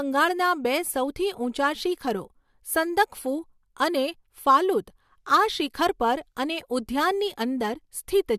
બંગાળના બે સૌથી ઊંચા શિખરો, સંદકફુ અને ફાલુત, આ શિખર પર અને ઉદ્યાનની અંદર સ્થિત